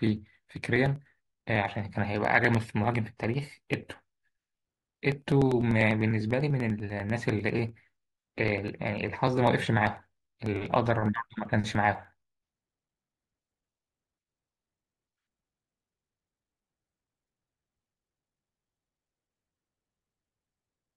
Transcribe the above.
فيه فكريا آه، عشان كان هيبقى أجمل مهاجم في التاريخ إيتو إيتو م- بالنسبة لي من الناس اللي إيه ال- يعني الحظ ما وقفش معاهم القدر برضه ما كانش معاهم